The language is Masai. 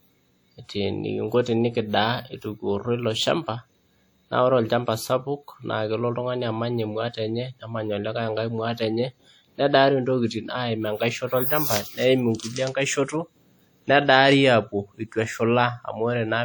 enikinko tenikidaa eitu kiworo ilo ilchamba, naa ore ilchamba sapuk naa klo oltungani amanya engwat enye, nemany elikae engwat enye, nedaari intokitin aimu enkae shoto elchamba, neimu nkule enkae shoto, nedaari aapo eitu eshula amu ore naa